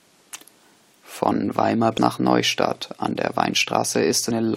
Von Weimar nach Neustadt an der Weinstraße ist eine